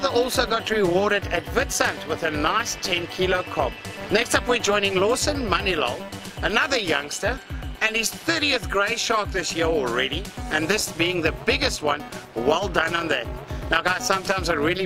also got rewarded at Witsand with a nice 10 kilo cob. Next up we're joining Lawson Manilal another youngster, and his 30th grey shark this year already, and this being the biggest one, well done on that. Now guys, sometimes I really